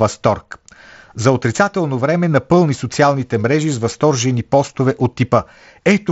възторг. За отрицателно време напълни социалните мрежи с възторжени постове от типа «Ето